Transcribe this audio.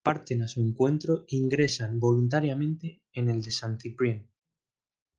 Parten a su encuentro e ingresan voluntariamente en el de Saint-Cyprien.